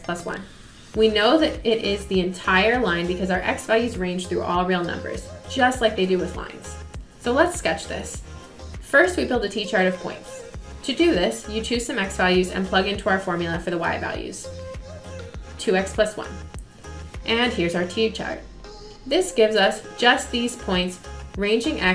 plus 1. We know that it is the entire line because our x values range through all real numbers, just like they do with lines. So let's sketch this. First, we build a t-chart of points. To do this, you choose some x values and plug into our formula for the y values, 2x plus 1. And here's our t-chart. This gives us just these points ranging x